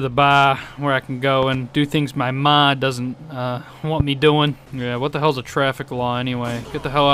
the bar where I can go and do things my ma doesn't uh, want me doing. Yeah, what the hell's a traffic law anyway? Get the hell